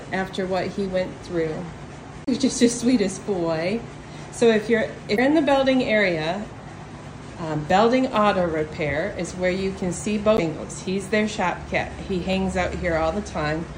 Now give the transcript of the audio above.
after what he went through. you just the sweetest boy? So if you're if in the Belding area, um, Belding Auto Repair is where you can see Bojangles. He's their shop cat. He hangs out here all the time.